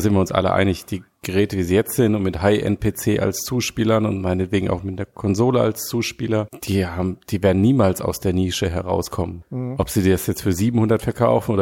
sind wir uns alle einig, die Geräte, wie sie jetzt sind und mit High-End-PC als Zuspielern und meinetwegen auch mit der Konsole als Zuspieler, die haben, die werden niemals aus der Nische herauskommen. Mhm. Ob sie das jetzt für 700 verkaufen oder